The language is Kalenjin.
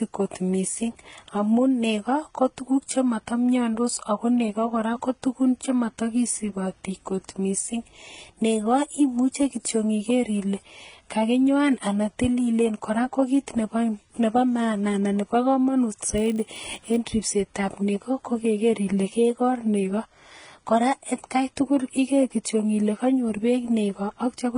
kot missing amun nego ko tuguk chemotomiondos ako nego kora ko tuguk chemotokisiboti kot missing nego imuche kityok iker ile kakinyoan ana tililen kora ko kit nebo maana ana nebo komonut soiti en ripset ab nego ko iker ile kekor nego kora atkai tugul iker kityok ile konyor beek nego ak itya